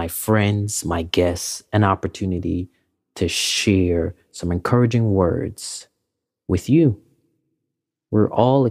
friends, my guests, an opportunity to share some encouraging words with you. We're all